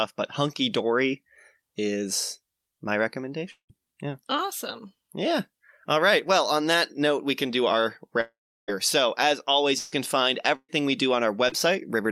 But Hunky Dory is my recommendation. Yeah, awesome. Yeah, all right. Well, on that note, we can do our wrap here. So, as always, you can find everything we do on our website,